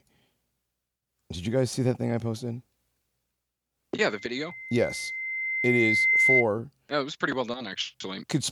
Did you guys see that thing I posted? Yeah, the video. Yes. It is for. Yeah, it was pretty well done, actually.